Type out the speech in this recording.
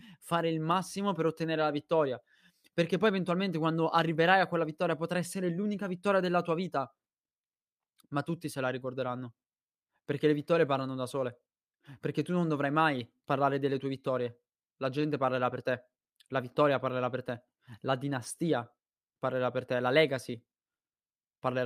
fare il massimo per ottenere la vittoria. Perché poi eventualmente quando arriverai a quella vittoria potrà essere l'unica vittoria della tua vita, ma tutti se la ricorderanno. Perché le vittorie parlano da sole. Perché tu non dovrai mai parlare delle tue vittorie. La gente parlerà per te. La vittoria parlerà per te. La dinastia parlerà per te. La legacy parlerà